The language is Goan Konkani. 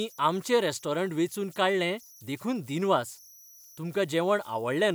आमचें रॅस्टोरंट वेंचून काडलें देखून दिनवास. तुमकां जेवण आवडलें